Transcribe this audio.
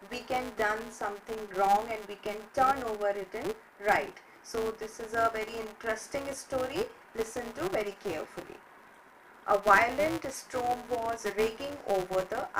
we can done something wrong and we can turn over it in right. So this is a very interesting story. Listen to very carefully. A violent storm was raging over the